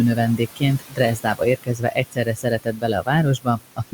festőnövendékként Dresdába érkezve egyszerre szeretett bele a városba, a